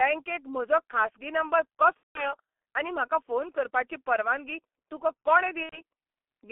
बँकेक म्हजो खासगी नंबर कसो आनी म्हाका फोन करपाची परवानगी तुका कोणें दिली?